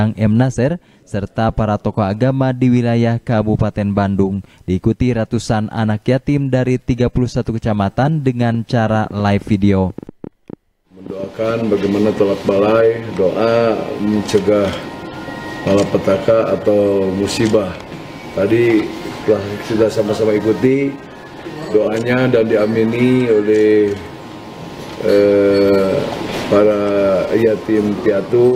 M. Nasir serta para tokoh agama di wilayah Kabupaten Bandung diikuti ratusan anak yatim dari 31 kecamatan dengan cara live video. Mendoakan bagaimana tolak balai, doa mencegah malapetaka atau musibah. Tadi telah kita sama-sama ikuti doanya dan diamini oleh Eh, para yatim piatu